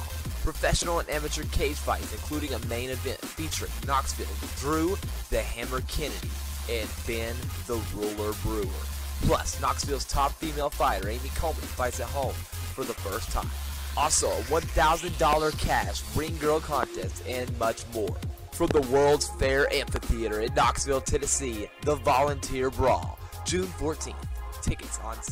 Professional and amateur cage fights, including a main event featuring Knoxville Drew the Hammer Kennedy and Ben the Ruler Brewer. Plus, Knoxville's top female fighter, Amy Coleman, fights at home for the first time. Also, a $1,000 cash ring girl contest and much more. From the World's Fair Amphitheater in Knoxville, Tennessee, the Volunteer Brawl, June 14th tickets on